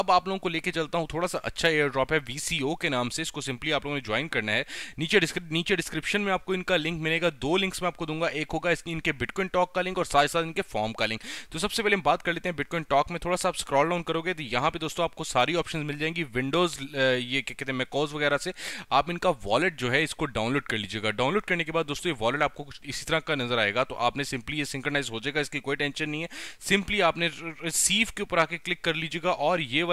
अब आप लोगों को लेकर चलता हूँ थोड़ा सा अच्छा एयर ड्रॉप है वीसीओ के नाम से इसको सिंपली आप लोगों ने ज्वाइन करना है नीचे नीचे डिस्क्रिप्शन में आपको इनका लिंक मिलेगा दो लिंक्स मैं आपको दूंगा एक होगा इनके बिटकॉइन टॉक का लिंक और साथ ही साथ इनके फॉर्म का फाइलिंग तो सबसे पहले हम बात कर लेते हैं बिटकॉइन टॉक में थोड़ा सा आप स्क्रॉल डाउन करोगे तो यहाँ पे दोस्तों आपको सारी ऑप्शन मिल जाएंगी विंडोज ये क्या कहते हैं मैकोज वगैरह से आप इनका वॉलेट जो है इसको डाउनलोड कर लीजिएगा डाउनलोड करने के बाद दोस्तों ये वॉलेट आपको कुछ इसी तरह का नजर आएगा तो आपने सिंपली ये सिंकरनाइज हो जाएगा इसकी कोई टेंशन नहीं है सिंपली आपने रिसीव के ऊपर आके क्लिक कर लीजिएगा और ये